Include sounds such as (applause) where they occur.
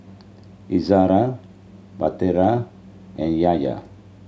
Izzara (unintelligible) and Yahaya